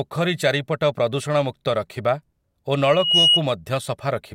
ପୋଖରୀ ଚାରିପଟ ପ୍ରଦୂଷଣ ମୁକ୍ତ ରଖିବା ଓ ନଳକୂଅକୁ ମଧ୍ୟ ସଫା ରଖିବା